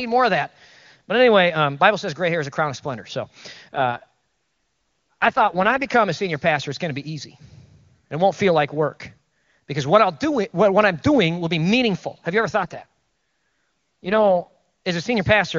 need more of that. But anyway, um, Bible says gray hair is a crown of splendor. So uh, I thought when I become a senior pastor, it's going to be easy. It won't feel like work because what I'll do, what, what I'm doing will be meaningful. Have you ever thought that? You know, as a senior pastor,